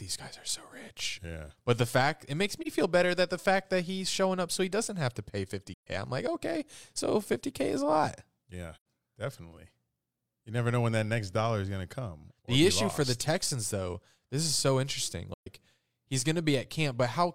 these guys are so rich. Yeah. But the fact, it makes me feel better that the fact that he's showing up so he doesn't have to pay 50K. I'm like, okay, so 50K is a lot. Yeah, definitely. You never know when that next dollar is going to come. The issue lost. for the Texans, though, this is so interesting. Like, he's going to be at camp, but how